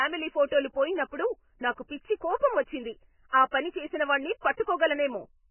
Family ఫోటోలు పోయినప్పుడు నాకు పిచ్చి కోపం వచ్చింది, ఆ పని చేసినవాణ్ణి పట్టుకోగలనేమో.